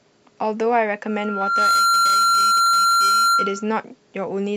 although I recommend water as the best drink to consume IT is not your only